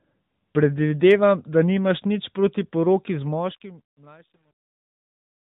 Predvidevam, da nimaš nič proti poroki z moškim, mlajšim od sebe?